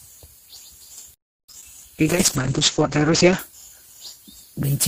oke guys bantu support terus ya benci